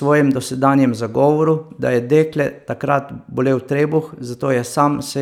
svojem dosedanjem zagovoru, da je dekle takrat bolel trebuh, zato je sam